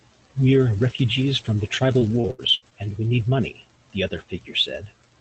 "We're refugees from the tribal wars, and we need money," the other figure said.